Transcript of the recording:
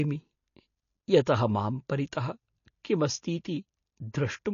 यतः मां परितः किम् अस्तीति द्रष्टुं